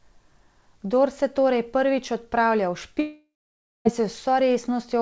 Kdor se torej prvič odpravlja v Špik, naj se z vso resnostjo